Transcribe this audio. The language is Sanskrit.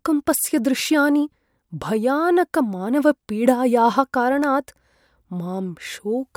भूकम्पस्य दृश्यानि, भयानकमानवपीडायाः कारणात् मां